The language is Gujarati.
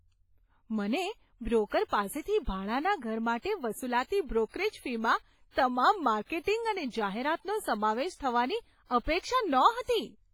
મને બ્રોકર પાસેથી ભાડાના ઘર માટે વસૂલાતી બ્રોકરેજ ફીમાં તમામ માર્કેટિંગ અને જાહેરાતનો સમાવેશ થવાની અપેક્ષા નહોતી.